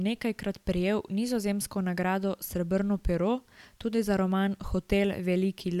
nekajkrat prejel nizozemsko nagrado srebrno pero, tudi za roman Hotel Veliki